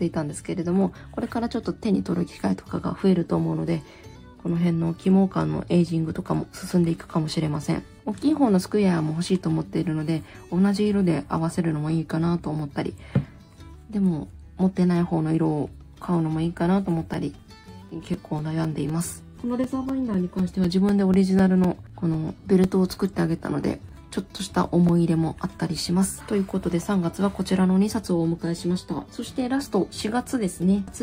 いたんですけれども、これからちょっと手に取る機会とかが増えると思うので、この辺の起毛感のエイジングとかも進んでいくかもしれません。大きい方のスクエアも欲しいと思っているので、同じ色で合わせるのもいいかなと思ったり、でも持ってない方の色を買うのもいいかなと思ったり結構悩んでいますこのレザーバインダーに関しては自分でオリジナルのこのベルトを作ってあげたのでちょっとした思い入れもあったりします。ということで3月はこちらの2冊をお迎えしました。そしてラスト4月ですね。